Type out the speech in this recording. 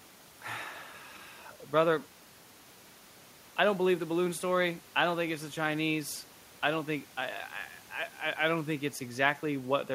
brother, I don't believe the balloon story. I don't think it's the Chinese. I don't think I, I, I, don't think it's exactly what they're